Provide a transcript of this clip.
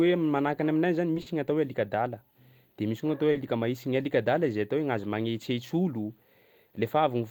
hoe manahaka ny aminay any zany misy ny atao hoe alika adala de misy koa ny atao hoe alika mahisy; ny alika adala zay atao hoe gn'azy magnetsetsy olo lefa avy gny